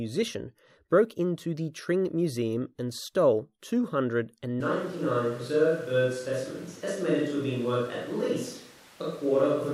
musician, broke into the Tring Museum and stole 299 preserved bird specimens, estimated to have been worth at least a quarter of a